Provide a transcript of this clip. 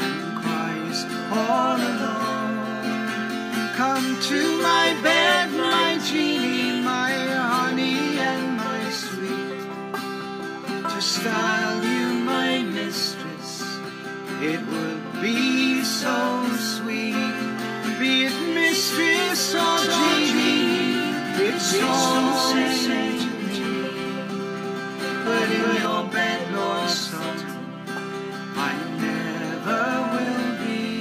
and cries all alone. Come to my bed, my Jeannie, my honey and my sweet, to style you my mistress. It would be so sweet, be it mistress it's all the same.